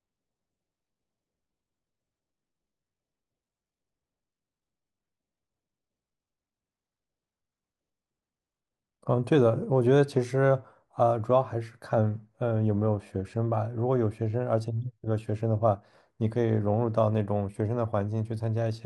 嗯，对的，我觉得其实啊、主要还是看嗯有没有学生吧。如果有学生，而且你是个学生的话，你可以融入到那种学生的环境去参加一些